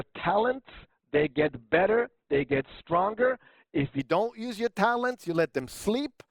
talents, they get better, they get stronger. If you don't use your talents, you let them sleep,